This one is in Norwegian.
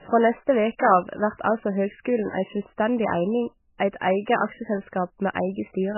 Frå neste veke av vert altså høgskulen ei sjølvstendig eining, eit eige aksjeselskap med eige styre.